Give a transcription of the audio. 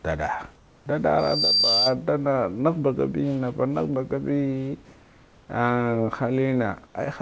dadaha dabaha nahabakobi nafa nahaba kabi an halina, ai